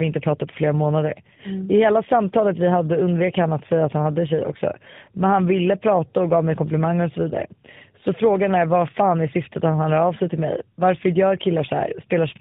vi inte pratar på flera månader? Mm. I hela samtalet vi hade undvek han att säga att han hade tjej också. Men han ville prata och gav mig komplimanger och så vidare. Så frågan är vad fan är syftet att han hör av sig till mig? Varför gör killar så här? Spelar